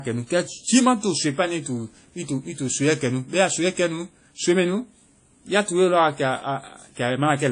kɛ nu. Kɛ jii ma to soii paniɛ ɔ, i to soiiɛ kɛ nu. Ya soiiɛ kɛe nu, soii mɛ nu, ya tuuwe lɔ a, kɛ a bɛ ma na kɛ,